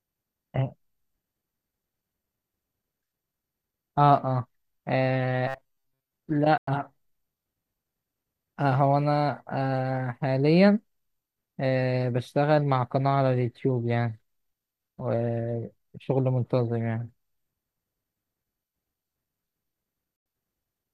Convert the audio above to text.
آه، اه اه آه، لا آه آه، هو انا آه حاليا آه بشتغل مع قناة على اليوتيوب يعني وشغل منتظم يعني